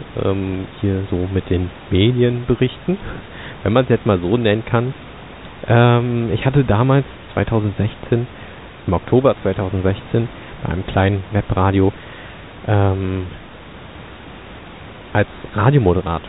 ähm, hier so mit den Medien berichten, wenn man es jetzt mal so nennen kann. Ähm, ich hatte damals 2016, im Oktober 2016, bei einem kleinen Webradio ähm, als Radiomoderator